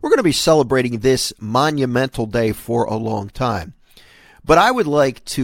we're going to be celebrating this monumental day for a long time. But I would like